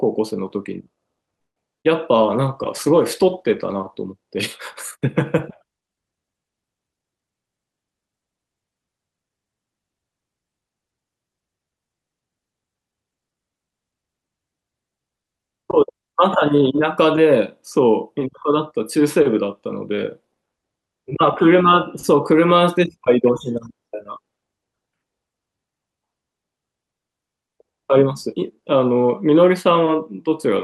高校生の時に。やっぱなんかすごい太ってたなと思って。まさに田舎で、そう、田舎だった、中西部だったので、まあ車、そう、車でしか移動しないみたいな。あります。い、あの、みのりさんはどちら